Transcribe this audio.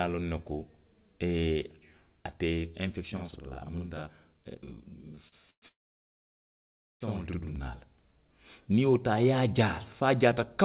a loŋ ne ko ate enfekisiyowo soto la; a munta e, fu, fu feŋolu te duŋ na a la. niŋ i ye wo taa i ye a jaa, fo a jaata